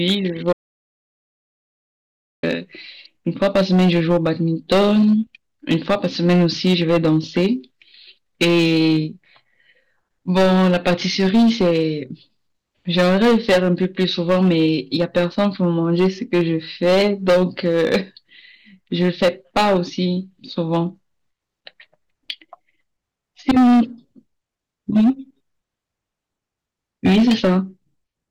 oui, je joue. euh, Une fois par semaine, je joue au badminton. Une fois par semaine aussi, je vais danser. Et bon, la pâtisserie, c'est, j'aimerais le faire un peu plus souvent, mais il y a personne pour manger ce que je fais, donc euh, je le fais pas aussi souvent. Sinon, oui, oui, c'est ça.